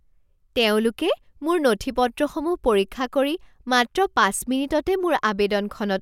তেওঁলোকে মোৰ নথি পত্ৰসমূহ পৰীক্ষা কৰি মাত্ৰ পাঁচ মিনিটতে মোৰ আৱেদনখনত